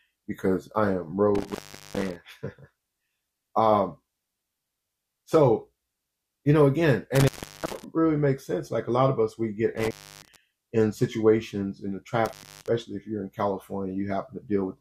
because I am road um, so, you know, again, don't really make sense. Like a lot of us, we get in situations in the traffic, especially if you're in California, you happen to deal with